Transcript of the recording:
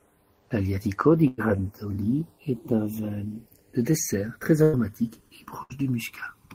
L'Aleatico di Gradoli est un vin de dessert très aromatique et proche du muscat.